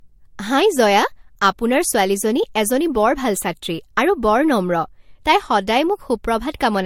হাই জয়া, আপোনাৰ ছোৱালীজনী এজনী বৰ ভাল ছাত্ৰী আৰু বৰ নম্ৰ। তাই সদায় মোক সুপ্ৰভাত কামনা